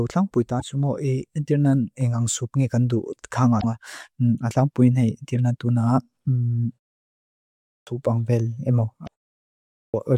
langpuitani. Su mo i dìrnan engang súp ngi kandu kaha nga, nga. Alangpuin hei, dìrnan duna súp ang vel emo